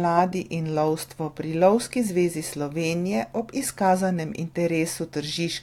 mladi in lovstvo pri Lovski zvezi Slovenije ob izkazanem interesu tržiške